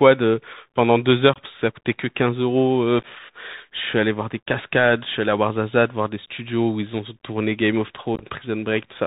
quad euh, pendant deux heures parce que ça coûtait que 15 euros. Euh, pff, je suis allé voir des cascades, je suis allé à Ouarzazate, voir des studios où ils ont tourné Game of Thrones, Prison Break, tout ça.